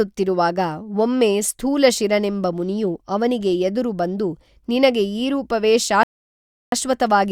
ಅಡ್ಡಾಡುತ್ತಿರುವಾಗ ಒಮ್ಮೆ ಸ್ಥೂಲಶಿರನೆಂಬ ಮುನಿಯು ಅವನಿಗೆ ಎದುರು ಬಂದು ನಿನಗೆ ಈ ರೂಪವೇ ಶಾಶ್ವತವಾಗಿರಲಿ